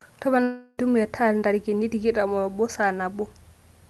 toponai entumo e tal ntarikini tikitam o obo saa nabo